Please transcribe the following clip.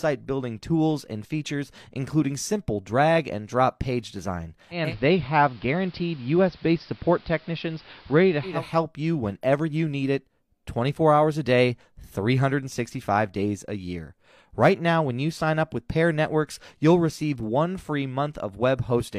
building tools and features, including simple drag and drop page design. And they have guaranteed US based support technicians ready to help you whenever you need it 24 hours a day, 365 days a year. Right now, when you sign up with Pair Networks, you'll receive one free month of web hosting.